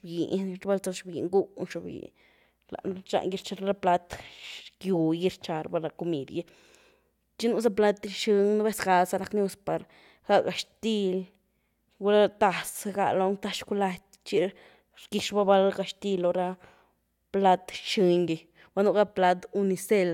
xob-giny, nu guel za xob-giny gú’n, xob giny, txi lany ra plat gyw gi rcha raba ra comid gui, txi nu’za plat nxyny, nu’ vez ga’za racnii gus par gáh getxtily, gula taz gáh lony, taz chocolaty, txi rgyx raba val getxtily loo ra’ plat nxyny-gy, gulá nu’ ga ra plat unicel,